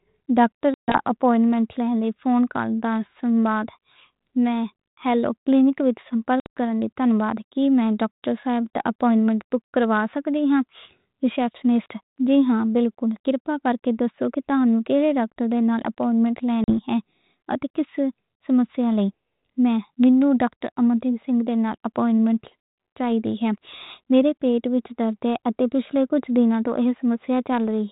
Doctor appointment لینے، پِچھوں سوم وار بعد، میں ہیلو، کلینک وچ سپورٹ کرنی تنبّد کی، میں، ڈاکٹر صاحب تے اپوائنٹمنٹ بُک کر واسطے لیا۔ رسپانس دوران، جی ہاں، بالکل خیر پائیں کر کے دسو کہ تہانوں کِھڑے ڈاکٹر، تہانوں کِھڑا دن اتے سماں سُہولت لینی ہاں۔ اتے کِسے مسئلے لئی میں بَنّوں ڈاکٹر امادیپ سنگھ دے نال اپوائنٹمنٹ چاہیدی ہاں۔ میرے پیٹ وچ درد تے پچھلے کُجھ دنہاں توں ایہ مسئلہ چل رہی